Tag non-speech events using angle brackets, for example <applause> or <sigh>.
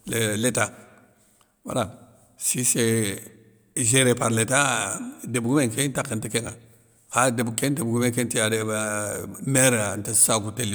l'état wala. Si sé géré par l'état, débgoumé nkén ntakhé nte kénŋa, kha déb kén débgoumé nkén tiyadé <hesitation> maire ante sakou téli